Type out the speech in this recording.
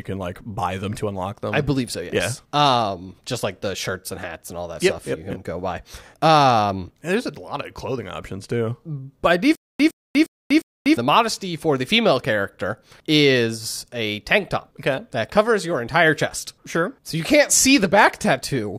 can like buy them to unlock them. I believe so. Yes. Yeah. Um, just like the shirts and hats and all that yep, stuff yep, you yep. can go buy. Um, and there's a lot of clothing options too. By default, the modesty for the female character is a tank top. Okay. That covers your entire chest. Sure. So you can't see the back tattoo.